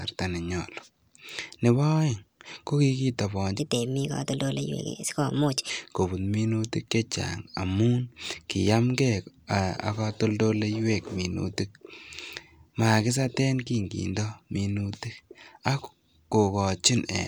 kasarta nenyolu, nebo oeng ko kikitobonchi temiik katoldoleiwek sikomuch kobut minutik chechang amun kiyamkee ak katoldoleiwek minutik, makisaten kingemindo minutik ak kokochin